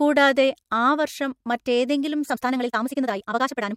കൂടാതെ, ആ വർഷം മറ്റേതെങ്കിലും സംസ്ഥാനങ്ങളിൽ താമസിക്കുന്നതായി അവകാശപ്പെടാനും